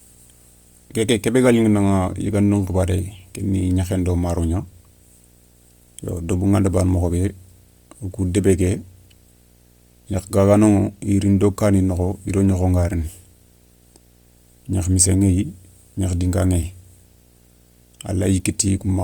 Nké ké, ké bé ga liηi daηa yigandou nkhibaré ké ni gnékhé ndo maro gna yo debou nganta bane mokho bé wo kou débé ké gnékhé gagano i rini do kani kou nokho i do gnokhon ga rini gnékhé missén ηéyi gnékhé dinka ηéye. alayi kitti kou